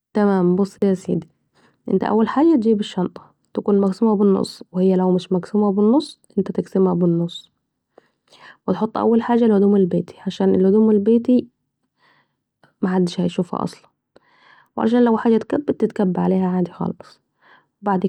تمام بص يا سيدي أنت أول حاجة تجيب الشنطة تكون مقسومه بالنص وهي لو مش مقسومه بالنص أنت تقسمها بالنص ، و تحط أول حاجة الهدوم البيتي علشان الهدوم البيتي محدش هيشوفها أصلا لو حاجه اتكبت تتكب عليها عادي خلاص، بعد